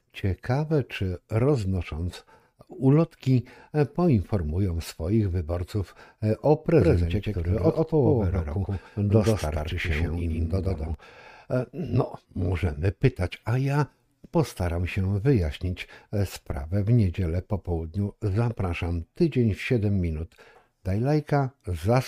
Ciekawe, czy roznosząc ulotki poinformują swoich wyborców o prezencie, który od połowy roku dostarczy się im do domu. No, możemy pytać, a ja Postaram się wyjaśnić e, sprawę w niedzielę po południu. Zapraszam tydzień w 7 minut. Daj lajka,